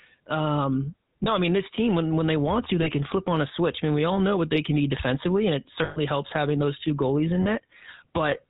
Um, no, I mean this team when when they want to, they can flip on a switch. I mean, we all know what they can be defensively, and it certainly helps having those two goalies in net. But